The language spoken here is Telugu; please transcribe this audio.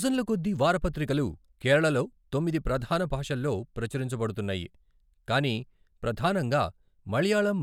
డజన్ల కొద్దీ వార పత్రికలు కేరళలో తొమ్మిది ప్రధాన భాషల్లో ప్రచురించబడుతున్నాయి, కానీ ప్రధానంగా మలయాళం